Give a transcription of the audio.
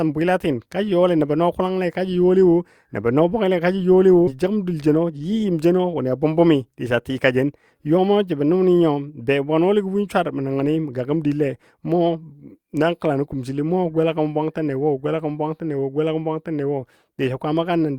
bwilatin, ka jə yɔle nəbɔ nɔ kʊlangle kaji yɔle wo, nəbɔ nɔ bʊge lei ka jə yɔle wo. jəgəm dul jenɔ jə yɨ yɨm jeno wʊnɨ a bʊm bʊmi disa tika jen, yɔmɔ jəbɔ nʊnɨ nyiyo be bwenɔligɔ win swar mə nəngəni mə gagəm dile, mɔ nan kəla nə kumsili mɔ golagɔ mu bwangtən nei wo disə kwaamagɔ a nən